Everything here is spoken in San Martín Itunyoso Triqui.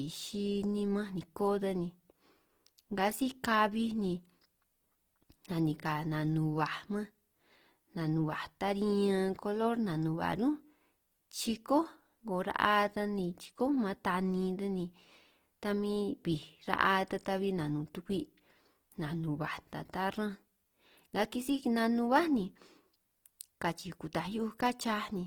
xij nimanj niko ta ni, nga sij kabij ni nanika nanuhuaj man nanuhuaj ta riñan kolor nanuhua ñún chikó 'ngo ra'a ta ni, chikoj man tanin ta min, bij ra'a ta ta ta'bi nanun tukwi' nanun ba'ninj ta tara'anj, nga kisij nanuhuá ni kachiij kutaj hiu'uj kán chaaj ni